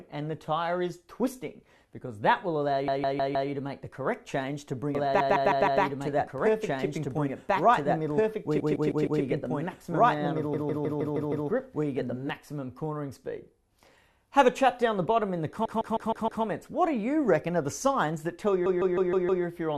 and the tire is twisting, because that will allow you to make the correct change to bring it back to that perfect tipping point right in the middle where you get the maximum amount of grip and the maximum cornering speed. Have a chat down the bottom in the comments. What do you reckon are the signs that tell you if you're